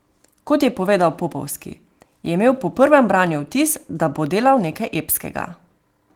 Kot je povedal Popovski, je imel po prvem branju vtis, da bo delal nekaj epskega.